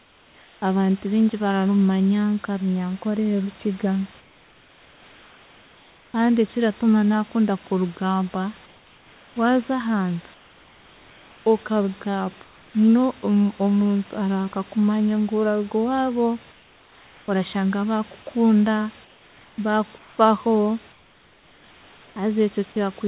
abantu bingi bararumanya nka Runyankore Rukiga, kandi ekiratuma nakunda kurugamba, waaza ahantu okarugamba no- no- omuntu ararahuka kumanya ngu oraruga owaabo, orashanga baakukunda, baakufaho, haza ekyo